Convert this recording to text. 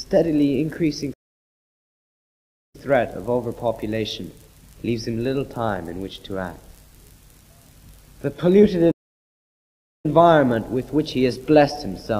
steadily increasing threat of overpopulation leaves him little time in which to act. The polluted environment with which he has blessed himself